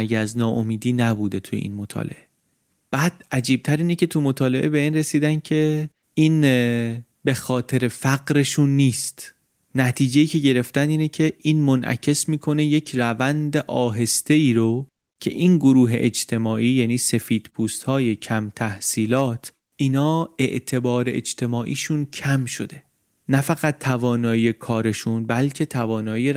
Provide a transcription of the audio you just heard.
از ناامیدی نبوده تو این مطالعه بعد عجیبتر اینه که تو مطالعه به این رسیدن که این به خاطر فقرشون نیست نتیجه که گرفتن اینه که این منعکس میکنه یک روند آهسته ای رو که این گروه اجتماعی یعنی سفید پوست های کم تحصیلات اینا اعتبار اجتماعیشون کم شده نه فقط توانایی کارشون بلکه توانایی